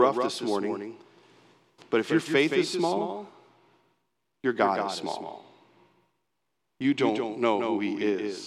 rough this morning, but if your faith is small, your God is small. You don't know who He is.